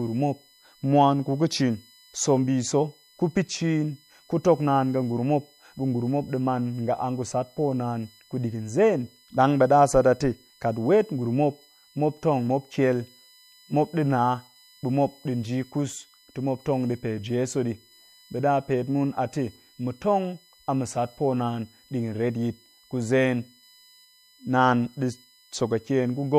ngurum mop mwan ku ka cin, so mbii so, ku pɨ cin ku tok naan ƙɨ ngurum mop ɓe ngurum mop ɗi maan nga ngu sat poo naan ku ɗigin zen ɗang ɓe ɗa sat a te, kat wet ngurum mop, mop tong mop kyel, mop ɗi nna ɓe mop ɗi nji kus ti mop tong ɗii pe jeso ɗii, ɓe ɗa pet mun a te mu tong a mu sat poo naan ɗigin retyit ku zen. Naan ɗi so kakyen ku ngong